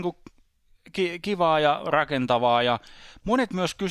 kuin ki- kivaa ja rakentavaa ja monet myös kyseli